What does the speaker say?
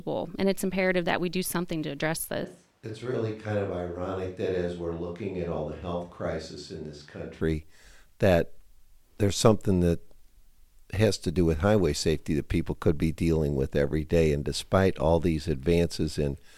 and it's imperative that we do something to address this. It's really kind of ironic that as we're looking at all the health crisis in this country, that there's something that has to do with highway safety that people could be dealing with every day. And despite all these advances in